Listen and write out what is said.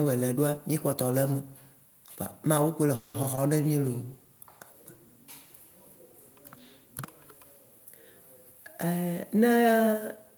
be le ɖoa, mì kpɔtɔ le eme. Kpoa Mawu kpoe le xɔxɔm ne mì looo. Ne